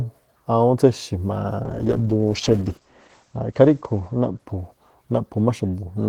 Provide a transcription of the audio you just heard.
awúún tséxi̱ jma̱a yaꞌduun xe̱di̱, ikhaa ríkhu̱ naꞌphu̱ má xa̱bu̱